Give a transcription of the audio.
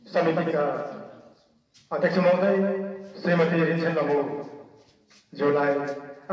समितिका अध्यक्ष महोदय श्रीमती रिन्सेन लमु ज्यूलाई आसन